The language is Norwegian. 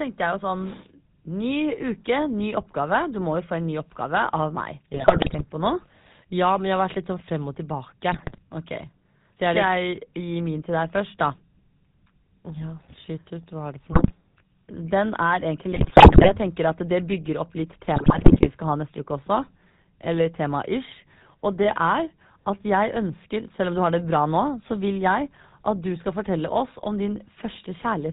tenkte jeg jo sånn Ny uke, ny oppgave. Du må jo få en ny oppgave av meg. Ja. Har du tenkt på noe? Ja, men jeg har vært litt sånn frem og tilbake. Ok. Så jeg Skal litt... jeg gi min til deg først, da? Ja, skyt ut. Hva er det for noe? den er egentlig litt sånn Jeg tenker at det bygger opp litt tema jeg tenker vi skal ha neste uke også. Eller tema ish. Og det er at jeg ønsker, selv om du har det bra nå, så vil jeg at du skal fortelle oss om din første kjærlighetssorg.